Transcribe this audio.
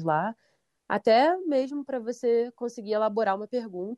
lá, até mesmo para você conseguir elaborar uma pergunta.